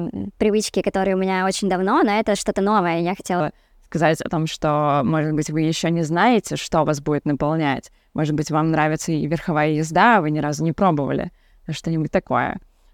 привычки, которые у меня очень давно, но это что-то новое. Я хотела сказать о том, что, может быть, вы еще не знаете, что вас будет наполнять. Может быть, вам нравится и верховая езда, а вы ни разу не пробовали что-нибудь такое.